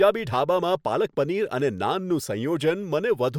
પંજાબી ઢાબામાં પાલક પનીર અને નાનનું સંયોજન, મને વધુ